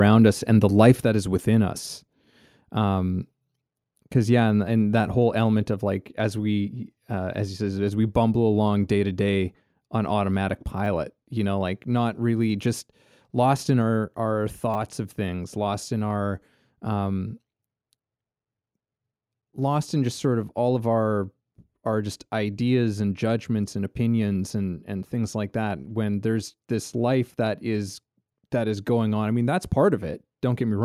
around us and the life that is within us. Um, because yeah, and, and that whole element of like as we, uh, as he says, as we bumble along day to day, on automatic pilot, you know, like not really just lost in our, our thoughts of things, lost in our, um, lost in just sort of all of our, our just ideas and judgments and opinions and, and things like that. When there's this life that is, that is going on. I mean, that's part of it. Don't get me